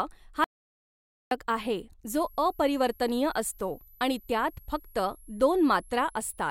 हा घटक आहे, जो अपरिवर्तनीय असतो आणि त्यात फक्त दोन मात्रा असतात.